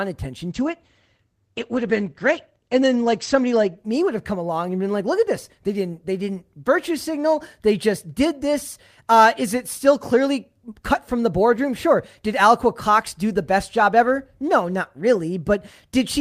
attention to it, it would have been great and then like somebody like me would have come along and been like look at this they didn't they didn't virtue signal they just did this uh, is it still clearly cut from the boardroom sure did Alaqua Cox do the best job ever no not really but did she